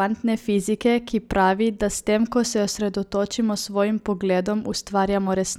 kvantne fizike, ki pravi, da s tem, ko se osredotočimo, s svojim pogledom ustvarjamo